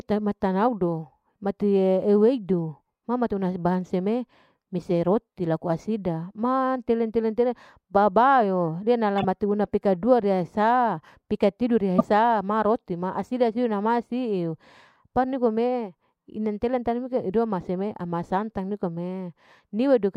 eta mata naudo mate iweidu. mate una bahan seme mese roti laku asida mantele. tele-tele babau yo. den alamat una pikadu ria hisa pikatidu ria hisa ma roti. ma asida siu ma siu panikome ina ntele ta ama seme ama santang nikome, niwedu